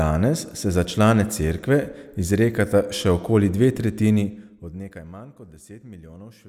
Danes se za člane cerkve izrekata še okoli dve tretjini od nekaj manj kot deset milijonov